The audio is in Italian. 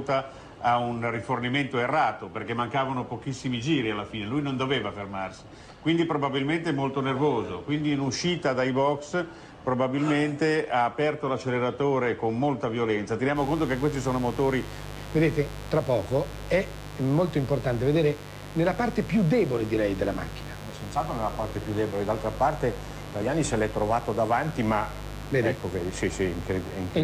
a un rifornimento errato perché mancavano pochissimi giri alla fine, lui non doveva fermarsi, quindi probabilmente molto nervoso, quindi in uscita dai box probabilmente ha aperto l'acceleratore con molta violenza, teniamo conto che questi sono motori... Vedete, tra poco è molto importante vedere nella parte più debole direi della macchina. È senz'altro nella parte più debole, d'altra parte Tagliani se l'è trovato davanti ma Vedi? Ecco, vedi, sì, sì, è incredibile.